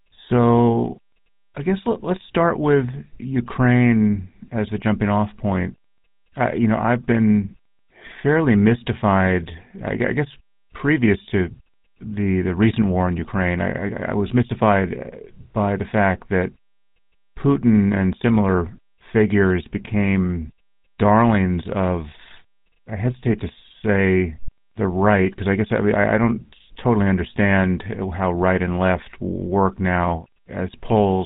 So, I guess let, us start with Ukraine as the jumping off point. I, you know, I've been fairly mystified, I guess, previous to the, the recent war in Ukraine. I, I, I was mystified uh, by the fact that Putin and similar figures became darlings of, I hesitate to say the right, because I guess I, I don't totally understand how right and left work now as poles